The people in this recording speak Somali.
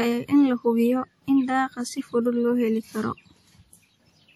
iyo in la hubiyo in daaqa si fudud loo heli karo.